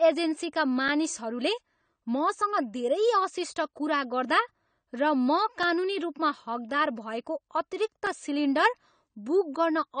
एजेन्सीका मानिसहरूले मसँग धेरै अशिष्ट कुरा गर्दा र म कानुनी रूपमा हकदार भएको अतिरिक्त सिलिन्डर बुक गर्न